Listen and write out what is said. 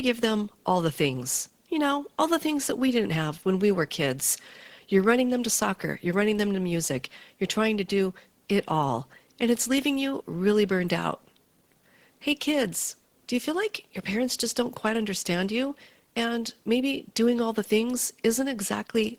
give them all the things, you know, all the things that we didn't have when we were kids. You're running them to soccer, you're running them to music, you're trying to do it all, and it's leaving you really burned out. Hey, kids, do you feel like your parents just don't quite understand you? And maybe doing all the things isn't exactly